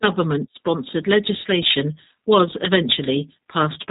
government sponsored legislation was eventually passed by